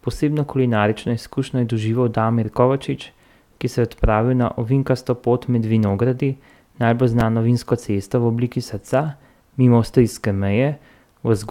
Posebno kulinarično izkušnjo je doživel Damir Kovačič, ki se je odpravil na ovinkasto pot med vinogradi, najbolj znano vinsko cesto v obliki srca, mimo avstrijske meje, v